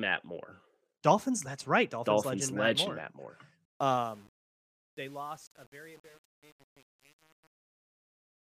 Matt Moore. Dolphins, that's right. Dolphins, Dolphins legend, legend, Matt Moore. Matt Moore. Um, they lost a very embarrassing game to Chase Daniel a couple years ago,